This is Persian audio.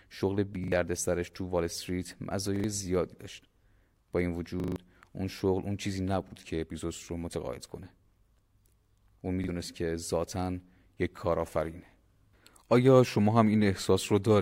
شغل بی سرش تو وال استریت مزایای زیادی داشت با این وجود اون شغل اون چیزی نبود که بیزوس رو متقاعد کنه اون میدونست که ذاتا یک کارآفرینه آیا شما هم این احساس رو